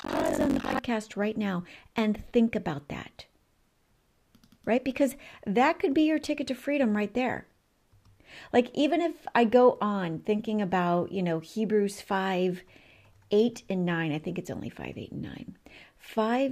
pause on the podcast right now and think about that right? Because that could be your ticket to freedom right there. Like, even if I go on thinking about, you know, Hebrews 5, 8, and 9, I think it's only 5, 8, and 9. 5,